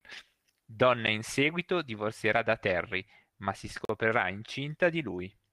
Donna in seguito divorzierà da Terry, ma si scoprirà incinta di lui.